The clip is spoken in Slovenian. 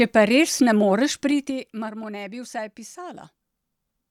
Če pa res ne moreš priti, mar mu ne bi vsaj pisala?